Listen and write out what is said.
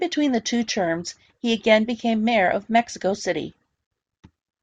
between the two terms, he again became mayor of Mexico City.